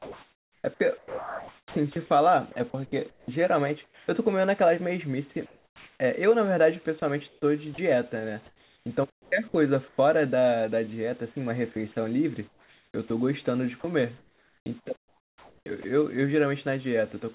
É porque, ah, assim, se falar, é porque geralmente eu tô comendo aquelas mesmice. É, eu, na verdade, pessoalmente tô de dieta, né? Então, qualquer coisa fora da, da dieta, assim, uma refeição livre, eu tô gostando de comer. Então, eu, eu, eu geralmente na dieta, eu tô